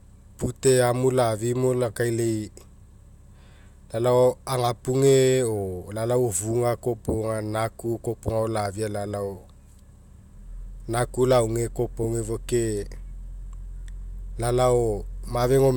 pute amu lafii lakai lai lalao agapuge o lalao efuga kopoga naku kopoga lafia lalao naku laoge kopoga efua ke lalao mafe